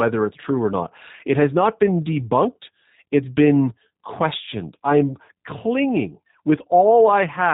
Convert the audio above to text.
whether it's true or not. It has not been debunked, it's been questioned. I'm clinging with all I have